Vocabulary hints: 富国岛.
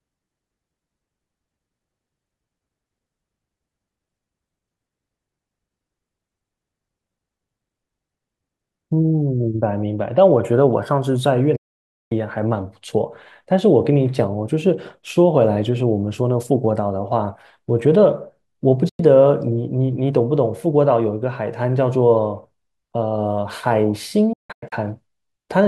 嗯，明白明白，但我觉得我上次在越验还蛮不错。但是我跟你讲哦，就是说回来，就是我们说那个富国岛的话，我觉得我不记得你你你懂不懂？富国岛有一个海滩叫做呃海星海滩，它那